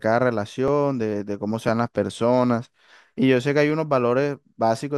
cada relación, de, de cómo sean las personas. Y yo sé que hay unos valores básicos